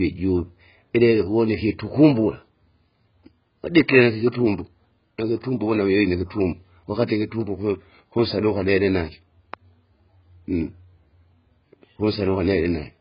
iju ileke uwoneke itukumbula, wadikile ikikitumbu, ikitumbu une wei nikitumbu wakati ikitumbu kulu kunsada ukadele nakyo, kunsana ukanele nakyo,